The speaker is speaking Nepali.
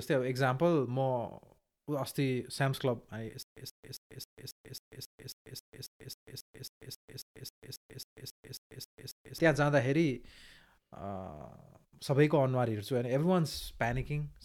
जस्तै अब इक्जाम्पल म अस्ति स्याम्स क्लब त्यहाँ जाँदाखेरि सबैको अनुहार हेर्छु होइन एभ्री वान्स प्यानिकिङ